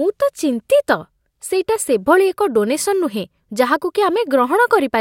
ମୁଁ ତ ଚିନ୍ତିତ! ସେଇଟା ସେଭଳି ଏକ ଡୋନେସନ୍ ନୁହେଁ ଯାହାକୁ କି ଆମେ ଗ୍ରହଣ କରିପାରିବା।